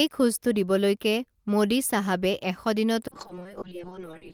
খোজটো দিবলৈকে মোদী চাহাবে এশ দিনতো সময় উলিয়াব নোৱাৰিলে